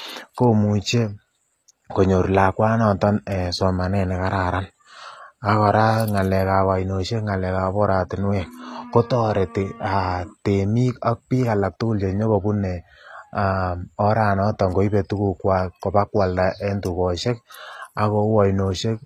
komuche konyor lakwanoton eeh somanet nekararan ak kora ngalekab oinoshek ngalekab oratinwek kotereti temiik ak biik alak tukul chenyokobune oranoton koiibe tukukwak kobakwalda en tukoshek akou ainoishek